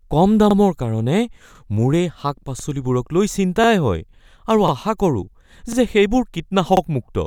কম দামৰ কাৰণে, মোৰ এই শাক-পাচলিবোৰক লৈ চিন্তাই হয় আৰু আশা কৰোঁ যে সেইবোৰ কীটনাশক-মুক্ত।